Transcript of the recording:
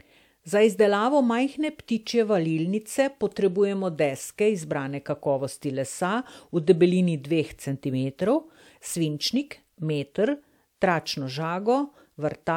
Za izdelavo majhne ptičje valilnice potrebujemo deske izbrane kakovosti lesa v debelini dveh centimetrov, svinčnik, meter, tračno žago,